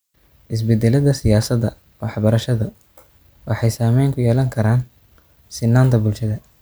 Isbeddellada siyaasadda waxbarashadu waxay saamayn ku yeelan karaan sinnaanta bulshada.